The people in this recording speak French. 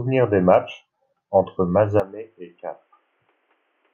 souvenirs des matchs entre Mazamet et Castres.